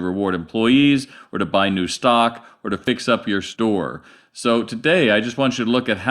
reward employees or to buy new stock or to fix up your store. So today I just want you to look at